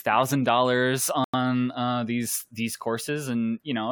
$6,000 on uh, these these courses and, you know, if